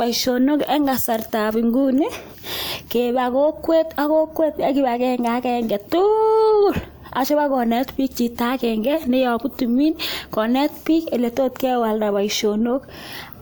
boisionok eng kasartab nguni keba kokwet akoi kokwet ak kibagenge agenge tugul asikonet biik chito agenge neyobu tumin konet biik oletot kewalda boisionok